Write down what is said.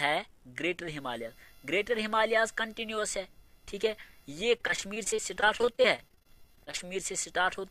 हैं greater Himalaya greater Himalayas continuous है ठीक है ये कश्मीर से स्टार्ट होते हैं कश्मीर से स्टार्ट होते